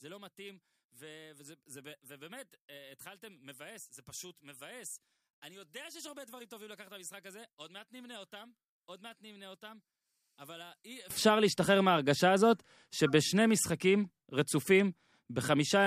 זה לא מתאים, ו... וזה, זה, ובאמת, אה, התחלתם, מבאס, זה פשוט מבאס. אני יודע שיש הרבה דברים טובים לקחת את המשחק הזה, עוד מעט נמנה אותם, עוד מעט נמנה אותם, אבל אי אפשר להשתחרר מההרגשה הזאת, שבשני משחקים רצופים, בחמישה